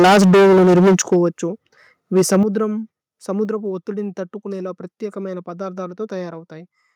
Glass dome ലോ നിര്മന്ഛുകുവഛു ഇവി। സമുദ്രമ് സമുദ്രപു ഓത്ഥുദിനി ഥത്തുകുനേല। പ്രിഥ്യകമയന പദര്ധല തോ ഥയരവുഥൈ।